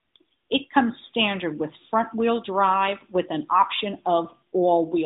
It comes standard with front-wheel drive with an option of all-wheel